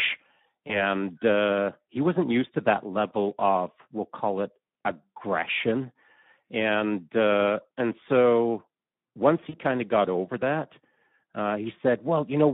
And uh, he wasn't used to that level of, we'll call it aggression. And uh, and so once he kind of got over that, uh, he said, Well, you know